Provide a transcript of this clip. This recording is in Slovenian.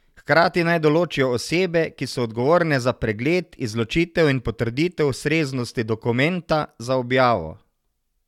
Hkrati naj določijo osebe, ki so odgovorne za pregled, izločitev in potrditev ustreznosti dokumenta za objavo.